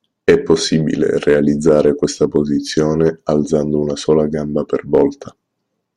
È possibile realizzare questa posizione alzando una sola gamba per volta.